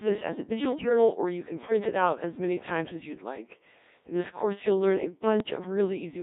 this as a digital journal or you can print it out as many times as you'd like. In this course, you'll learn a bunch of really easy